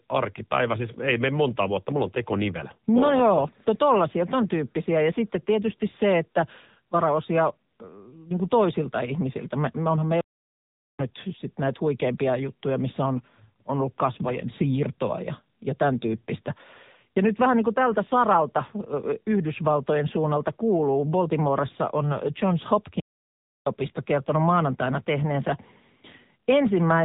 arkipäivä. Siis ei me montaa vuotta, mulla on tekonivel. Polvassa. No joo, to, no tollasia, ton tyyppisiä. Ja sitten tietysti se, että varaosia äh, niin kuin toisilta ihmisiltä. Me, onhan meillä nyt sit näitä huikeimpia juttuja, missä on, on ollut kasvojen siirtoa ja, ja tämän tyyppistä. Ja nyt vähän niin kuin tältä saralta Yhdysvaltojen suunnalta kuuluu. Baltimoressa on Johns Hopkinsin yliopisto kertonut maanantaina tehneensä – ensimmäisen